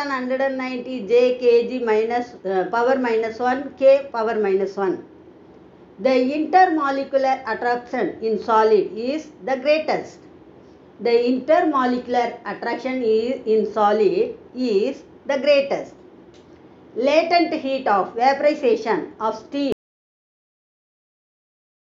4190 j kg minus uh, power minus 1 k power minus 1. The intermolecular attraction in solid is the greatest. The intermolecular attraction is, in solid is the greatest. Latent heat of vaporization of steam